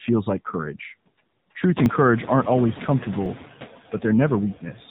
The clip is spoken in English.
feels like courage. Truth and courage aren't always comfortable, but they're never weakness.